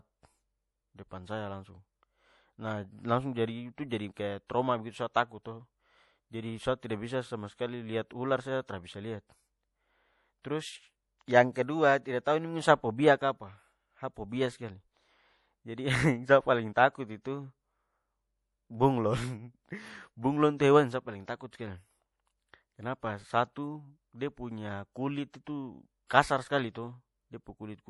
depan saya langsung. Nah langsung jadi itu jadi kaya trauma begitu sa takut to, jadi sa tidak bisa sama skali, lihat ular saja sa tra bisa lihat. Trus yang kedua, tidak tau ini mungkin sa phobia kapa sa phobia- skali. Jadi sa paling takut itu, bunglon. Bunglon tu hewan yang sa paling takut skali. Kenapa? Satu, de punya kulit itu kasar skali to de pu kulit